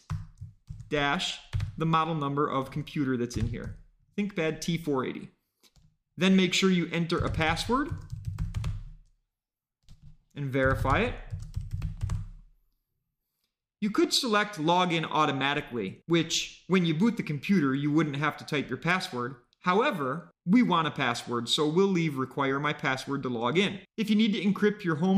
dash the model number of computer that's in here. ThinkPad T480. Then make sure you enter a password and verify it. You could select login automatically, which when you boot the computer, you wouldn't have to type your password. However, we want a password, so we'll leave require my password to log in. If you need to encrypt your home